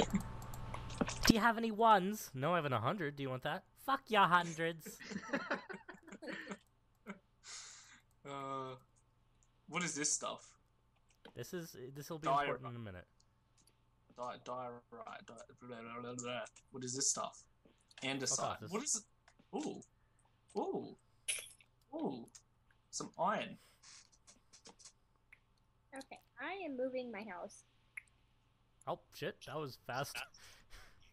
Do you have any ones? No, I have an 100. Do you want that? Fuck your hundreds. uh, what is this stuff? This is this will be important in a minute. Di- diorite. Di- blah, blah, blah, what is this stuff? And a Oh, what is it? Ooh. Ooh. Ooh. Some iron. Okay, I am moving my house. Oh, shit, that was fast.